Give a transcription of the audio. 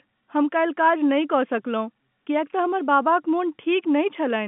हम काल्हि काज नहि कऽ सकलहुँ किएक तँ हमर बाबा क मोन ठीक नहि छलनि